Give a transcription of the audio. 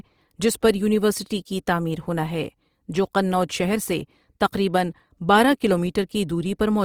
جس پر یونیورسٹی کی تعمیر ہونا ہے جو قنوج شہر سے تقریبا بارہ ؍ کلو میٹر کی دوری پر